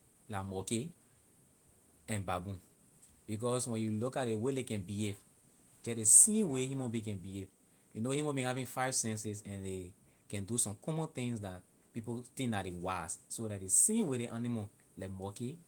la monkey and baboon because when you look at the way ley can behave just ley same way human being can behave you know human being having five senses and they can do so common things that people think that they wise so la ley same way ley animal like monkey